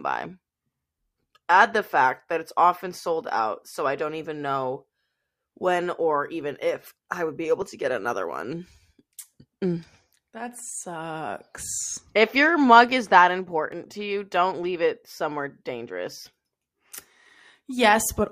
by. Add the fact that it's often sold out, so I don't even know when or even if I would be able to get another one. Mm. That sucks. If your mug is that important to you, don't leave it somewhere dangerous. Yes, but